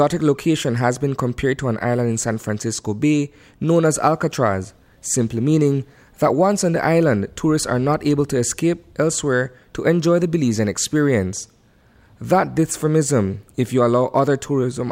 exotic location has been compared to an island in San Francisco Bay known as Alcatraz, simply meaning that once on the island, tourists are not able to escape elsewhere to enjoy the Belizean experience. That dithyrambicism, if you allow other tourism